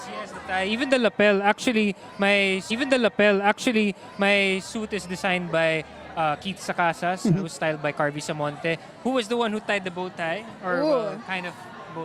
yes, the tie. Even the lapel. Actually, my suit is designed by uh, Keith Sacasas, mm-hmm. who was styled by Carvey Samonte, who was the one who tied the bow tie or uh, kind of bow